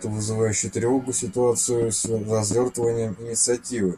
эту вызывающую тревогу ситуацию развертыванием инициативы